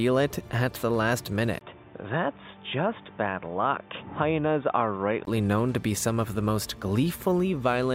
it at the last minute. That's just bad luck. Hyenas are rightly known to be some of the most gleefully violent